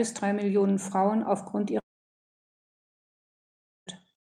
bis drei Millionen Frauen aufgrund ihrer